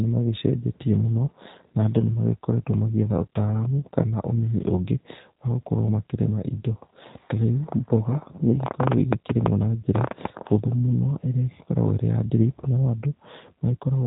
nĩmagĩcenjetie mũno na andũ nĩmagĩkoretwo magĩetha ũtaramu kana ũmenyo ũngĩ wa gũkorwo makĩrĩma indo, ta rĩu mboga nĩigĩkoragwo igĩkĩrĩmwo na njĩra hũthũ mũno ĩrĩa ĩgĩkoragwo ĩrĩ ya drip, no andũ magĩkoragwo